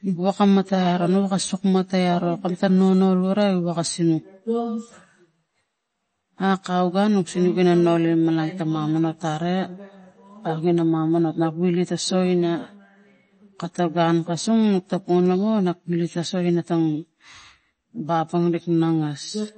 woka matai aro kasok matai aro ta nonol gura kas sinuk a kau ga nuk sinuk na noli manang ta mamanot tara wagi na mamanomot i sui ina kata gun kasu onamo sogina tang bapang rik.